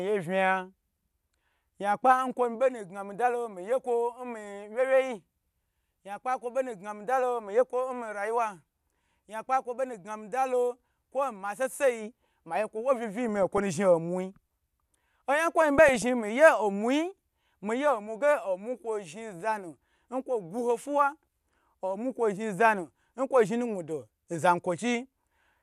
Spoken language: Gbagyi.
ye vna, yakpa kwo bo nu gna mi da lo mi ye kwo mi wye wye yi, ya kpa kwo kwo bo nu gna mi da lo miye kwo mi ra yiwa, yan kpa kwo bo nu gna mi da lo kwo nma sese yi agye kwo wu vii vii miyi nkwo nu zhni omwi oyan kwo bo zhni mi ye omwi yi miye omwi ge omwi kwo zhni za nu nkwo gni ho fuwa, omu kwo zhni za nu nkwo zhni nugnudo n zayikwoo hiyi,